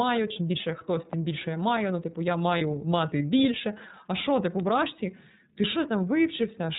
маю, чим більше хтось, тим більше я маю. Ну, типу, я маю мати більше. А що, типу, брашці? Ти щось там вивчився,